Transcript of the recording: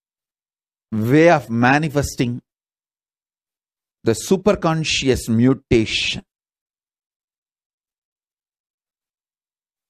way of manifesting the superconscious mutation.